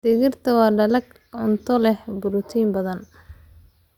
Digirta waa dalag cunto leh borotiin badan.